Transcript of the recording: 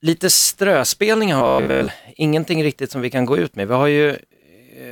Lite ströspelningar har vi väl, ingenting riktigt som vi kan gå ut med. Vi har ju eh,